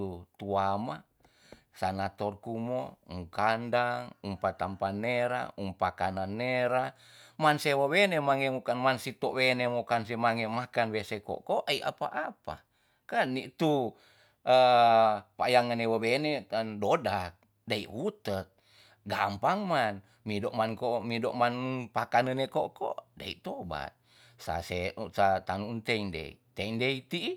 tuama sanator kumo en kandang empa tampanera umpa kana nera man se wowene mange mokan man si tou wene mokan si mange makan wese ko'ko ei apa apa kan ni'tu a wayangene wewene tan dodak dai wutek gampang man mido mangko mido man pakanen ko'ko dai tobat sa se sa tanu tendei tendei ti'i